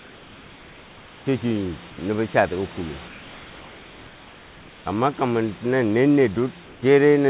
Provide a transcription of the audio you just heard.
cho chi no bo cha ti ki kume. Amma kaman na nenne dur chere no